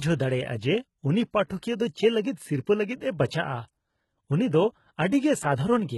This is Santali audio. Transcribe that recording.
ᱵᱩᱡᱷᱟᱹᱣ ᱫᱟᱲᱮᱭᱟᱜᱼᱟ ᱡᱮ, ᱩᱱᱤ ᱯᱟᱴᱷᱚᱠᱤᱭᱟᱹ ᱫᱚ ᱪᱮᱫ ᱞᱟᱹᱜᱤᱫ ᱥᱤᱨᱯᱟᱹ ᱞᱟᱹᱜᱤᱫ ᱮ ᱵᱟᱪᱷᱟᱜᱼᱟ ᱾ ᱩᱱᱤ ᱫᱚ ᱟᱹᱰᱤ ᱜᱮ ᱥᱟᱫᱷᱟᱨᱚᱱ ᱜᱮᱭᱟᱭ